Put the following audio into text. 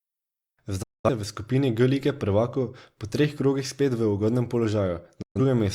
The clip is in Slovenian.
Zdaj ste v skupini G lige prvakov po treh krogih spet v ugodnem položaju, drugem